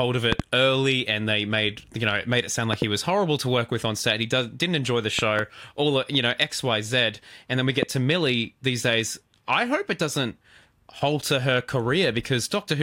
hold of it early and they made you know it made it sound like he was horrible to work with on set. He didn't enjoy the show, all uh, you know X Y Z, and then we get to Millie these days. I hope it doesn't halter her career because Doctor